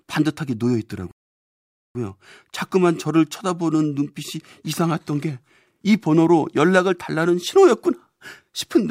반듯하게 놓여 있더라고요. 자꾸만 저를 쳐다보는 눈빛이 이상했던 게 이 번호로 연락을 달라는 신호였구나 싶은데요.